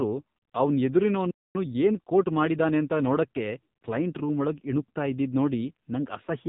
ಅವ್ನ್ ಎದುರಿನೋನು ಏನ್ ಕೋಟ್ ಮಾಡಿದಾನೇಂತ ನೋಡಕ್ಕೆ ಕ್ಲೈಂಟ್ ರೂಮೊಳಗ್ ಇಣುಕ್ತಾ ಇದ್ದಿದ್ನೋಡಿ ನಂಗ್ ಅಸಹ್ಯ